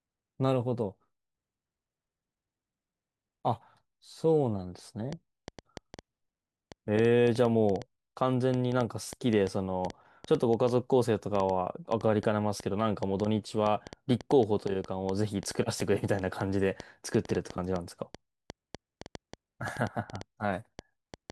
なるほど。あ、そうなんですね。ええ、じゃあもう完全になんか好きで、その、ちょっとご家族構成とかは分かりかねますけど、なんかもう土日は立候補というかもうぜひ作らせてくれみたいな感じで作ってるって感じなんですか はい。